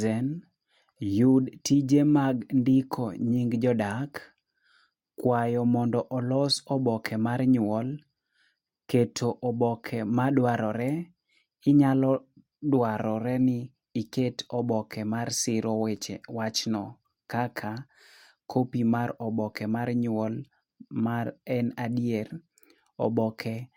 yud tije mag ndiko nying jodak, kwayo mondo olos oboke mar nyuol, keto oboke madwarore. Inyalo dwarore ni iket oboke masiro wachno kaka, [cs[copy mar oboke mar nyuol mar en adier, oboke